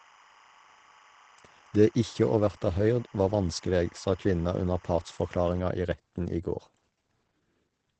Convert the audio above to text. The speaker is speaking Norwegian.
Det ikkje å verta høyrd var vanskeleg, sa kvinna under partsforklaringa i retten i går.